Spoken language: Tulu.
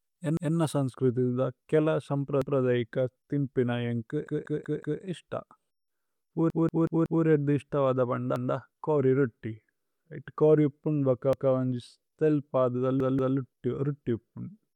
ഏന്ന സന്സ്ക്രിതി ഇധ കേല സമ്പ്രധേഇക। ഥിന്പിന ഏന്കു ഇശ്ത പൂരേദ്ദി। ഇശ്ത വഥപന്ദ കോരി രുത്തി। ഏത് കോരി ഉപ്പുന് ബക്ക വന്ജിസ് തേല് പാദുധല്। രുത്തി ഉപ്പുന് ഭോക്കന്ജി ഇധഥ ഇശ്ത പന്ദ। ഏന്കു